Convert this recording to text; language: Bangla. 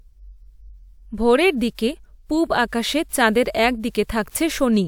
ভোরের দিকে পূব আকাশে চাঁদের এক দিকে থাকছে শনি